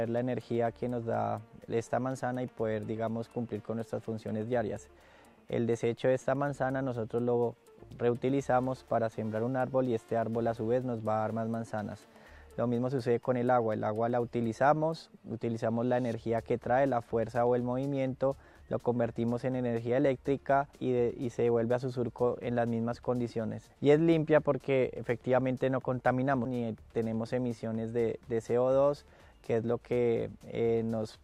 la energía que nos da esta manzana y poder, digamos, cumplir con nuestras funciones diarias. El desecho de esta manzana nosotros lo reutilizamos para sembrar un árbol y este árbol a su vez nos va a dar más manzanas. Lo mismo sucede con el agua, el agua la utilizamos, utilizamos la energía que trae, la fuerza o el movimiento, lo convertimos en energía eléctrica y, se devuelve a su surco en las mismas condiciones. Y es limpia porque efectivamente no contaminamos ni tenemos emisiones de, CO2, que es lo que eh, nos